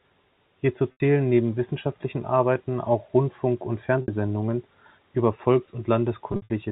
Hierzu zählen neben wissenschaftlichen Arbeiten auch Rundfunk- und Fernsehsendungen über volks- und landeskundliche